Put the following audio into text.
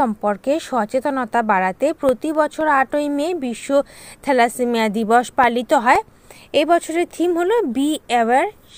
সম্পর্কে সচেতনতা বাড়াতে প্রতি বছর আটই মে বিশ্ব থ্যালাসেমিয়া দিবস পালিত হয় এই বছরের থিম হল বি অ্যাওয়ার